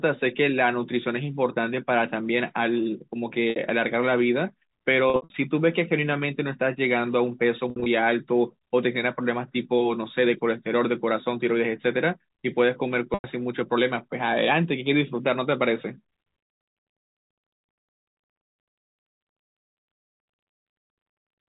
sé que la nutrición es importante para también al, como que alargar la vida, pero si tú ves que genuinamente no estás llegando a un peso muy alto o te generan problemas tipo, no sé, de colesterol, de corazón, tiroides, etcétera, y puedes comer cosas sin muchos problemas, pues adelante, que quieres disfrutar, ¿no te parece?